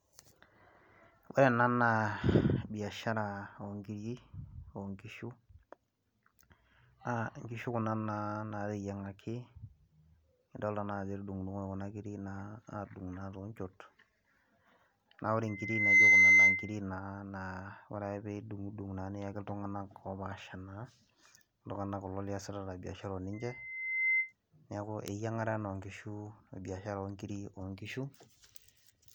ore ena naa biashara oongiri aangishu kuna nateyiang'aki, nolnaa ajo etudungoki kuna kiri toonchot, naa ore kuna kirik ore ake pee idung'udung' niayaki iltung'anak oopaasha, neeku iltunganak kulo